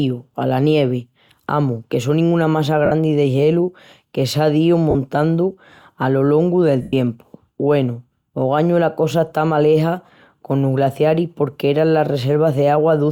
i ala nievi. Amus, que sonin una massa grandi de gielu que s'á díu montonandu alo longu del tiempu. Güenu, ogañu la cosa está maleja conos glacialis porque eran las reselvas d'agua